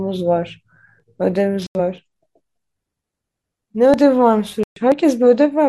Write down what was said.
var, ödevimiz var. Ne ödevi varmış süreç? Herkes bir ödev